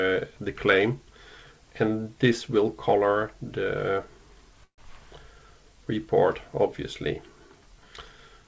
the claim, and this will color the report, obviously.